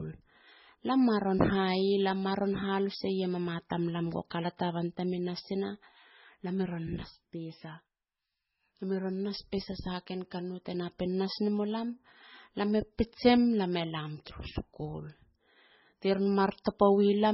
lam maron. hayi. haloseyi e mama mama tamlam go kalata bante mi nasina. lame ron nas pesa saha ken kan- nou te napin nas nemulam. lame pitsim. lame lam turu skul. Tiron ma topowi lam.